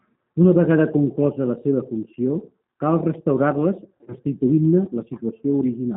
Una vegada conclosa la seva funció, cal restaurar-les restituint-ne la situació original.